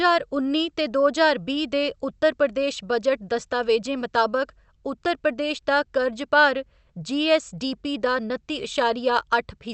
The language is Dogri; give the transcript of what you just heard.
ज्हार उन्नी ते दो ज्हार बीह्‌ दे उत्तर प्रदेश बजट दस्तावेजें मताबक, उत्तर प्रदेश दा करज भार जी.ऐस्स.डी.पी. दा नत्ती अशारिया अट्ठ